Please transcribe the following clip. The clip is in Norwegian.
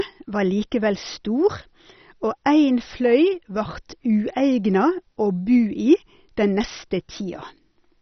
var likevel stor, og ein fløy vart ueigna å bu i den neste tida.